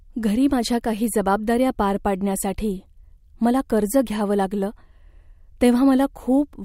घरी माझ्या काही जबाबदाऱ्या पार पाडण्यासाठी मला कर्ज घ्यावं लागलं तेव्हा मला खूप